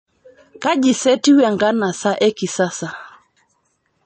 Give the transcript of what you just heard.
Kaji sa etiu enkanasa ekisasa